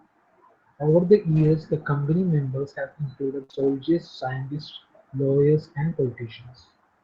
Over the years the Company members have included soldiers, scientists, lawyers and politicians.